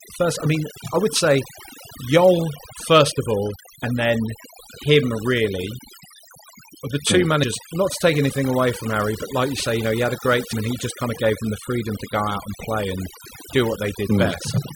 first. I mean, I would say Jol first of all, and then him really. The two mm. managers. Not to take anything away from Harry, but like you say, you know, he had a great team, and he just kind of gave them the freedom to go out and play and do what they did mm. best.